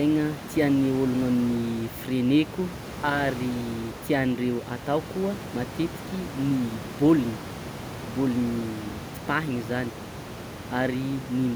tian'ny ôlogno amin'ny fireneko ary tiandreo atao koa matetiky: ny bôligny bôligny tipahigny zany, ary ny